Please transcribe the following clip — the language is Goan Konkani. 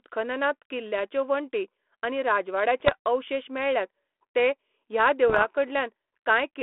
उत्खननांत किल्ल्याच्यो वण्टी आनी राजवाड्याचे अवशेश मेळ्ळ्यात ते ह्या देवळाकडल्यान कांय